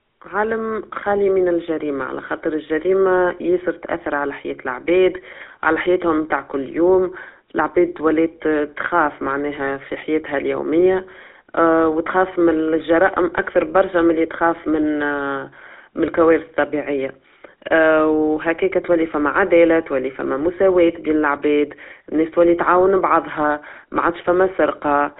عالم خال من الجريمة علخاطر الجريمة ياسر تاثر على حياة العباد علحياتهم متعوكل يوم العباد تولي تخاف معناها في حياتها اليومية و تخاف ملجرائم اكثر برشا ملي تخاف من الكوارث الطبيعية و هكاك تولي فما عدالة تولي فما مساواة بين العباد ناس تولي تعاون بعضها معادش فما سرقة